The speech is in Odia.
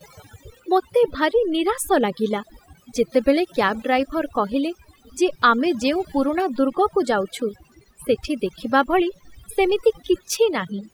ମୋତେ ଭାରି ନିରାଶ ଲାଗିଲା, ଯେତେବେଳେ କ୍ୟାବ୍ ଡ୍ରାଇଭର କହିଲେ ଯେ ଆମେ ଯେଉଁ ପୁରୁଣା ଦୁର୍ଗକୁ ଯାଉଛୁ, ସେଠି ଦେଖିବା ଭଳି ସେମିତି କିଛି ନାହିଁ।